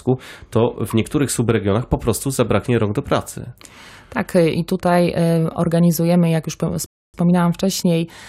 to w niektórych subregionach po prostu zabraknie rąk do pracy. Tak, y, i tutaj y, organizujemy, jak już wspominałam wcześniej,